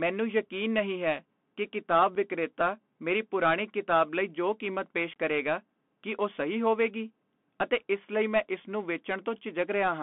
ਮੈਨੂੰ ਯਕੀਨ ਨਹੀਂ ਹੈ ਕਿ ਕਿਤਾਬ ਵਿਕਰੇਤਾ ਮੇਰੀ ਪੁਰਾਣੀ ਕਿਤਾਬ ਲਈ ਜੋ ਕੀਮਤ ਪੇਸ਼ ਕਰੇਗਾ, ਕੀ ਉਹ ਸਹੀ ਹੋਵੇਗੀ, ਅਤੇ ਇਸ ਲਈ ਮੈਂ ਇਸ ਨੂੰ ਵੇਚਣ ਤੋਂ ਝਿਜਕ ਰਿਹਾ